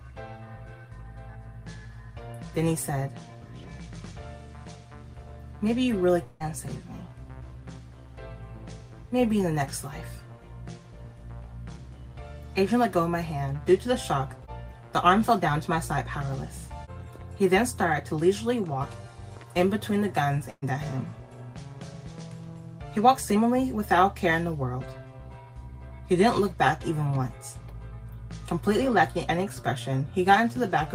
Then he said, Maybe you really can save me maybe in the next life. Adrian let go of my hand. Due to the shock, the arm fell down to my side powerless. He then started to leisurely walk in between the guns aimed at him. He walked seemingly without care in the world. He didn't look back even once. Completely lacking any expression, he got into the back